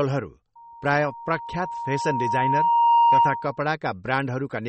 प्राय प्रख्यात fashion designer तथा कपडाका ब्रान्डहरूका